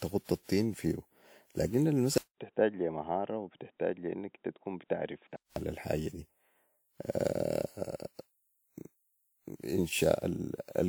تخت الطين فيهو لكن المساله بتحتاج لي مهارة وتحتاج لي انك تكون أنت بتعرف الحاجة دي انشاء